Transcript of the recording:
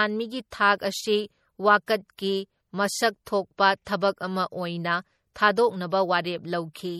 ꯂꯥꯟꯃꯤꯒꯤ ꯊꯥꯛ ꯑꯁꯤ ꯋꯥꯀꯠꯀꯤ ꯃꯁꯛ ꯊꯣꯛꯄ ꯊꯕꯛ ꯑꯃ ꯑꯣꯏꯅ ꯊꯥꯗꯣꯛꯅꯕ ꯋꯥꯔꯦꯞ ꯂꯧꯈꯤ꯫